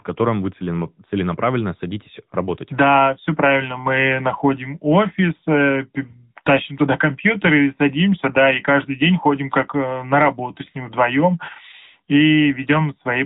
котором вы целенаправленно садитесь работать. Да, все правильно. Мы находим офис, э, тащим туда компьютеры, садимся, да, и каждый день ходим как э, на работу с ним вдвоем и ведем свои